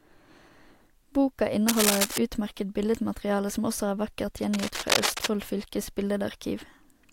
Boka inneholder et utmerket billedmateriale som også er vakkert gjengitt fra Østfold fylkes billedarkiv.